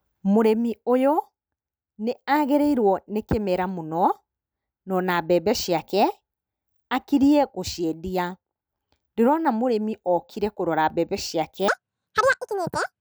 Mũrĩmi ũyũ nĩ agĩrĩirwo nĩ kĩmera mũno, no na mbembe ciake akirie gũciendia. Ndĩrona mũrĩmi okire kũrora mbembe ciake harĩa ikinyĩte,